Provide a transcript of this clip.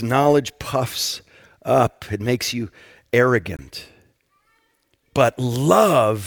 knowledge puffs up, it makes you arrogant. But love